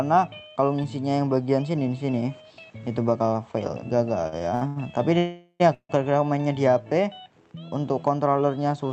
kalau ngisinya yang bagian sini di sini itu bakal fail gagal ya tapi ini agar kira mainnya di HP untuk kontrolernya